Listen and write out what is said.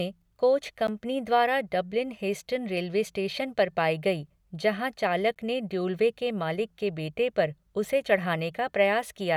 में coach company द्वारा Dublin Heuston railway station पर पाई गई, जहाँ चालक ने ड्यूलवे के मालिक के बेटे पर उसे चढ़ाने का प्रयास किया